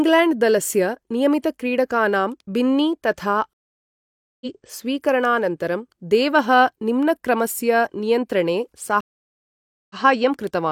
England दलस्य नियमितक्रीडकानां बिन्नी तथा स्वीकरणानन्तरं, देवः निम्नक्रमस्य नियन्त्रणे साहाय्यं कृतवान्।